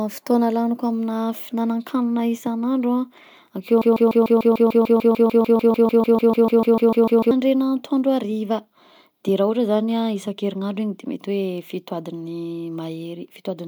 fotoana lagniko aminà fihinanan-kanina isan'andro a akeo mandraigna antoandro hariva de raha ohatra zany a isan-kerinandro igny de fito adiny mahery, fito adiny